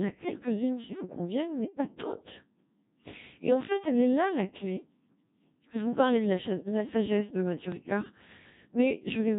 a quelques-unes qui vous conviennent, mais pas toutes. Et en fait, elle est là la clé. Je vous parlais de la, sagesse de Mathieu Ricard, mais je vais